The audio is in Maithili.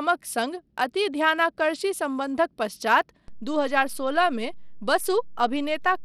सङ्ग अति ध्यानाकर्षी सम्बन्धक पश्चात, दू हजार सोलहमे बसु अभिनेता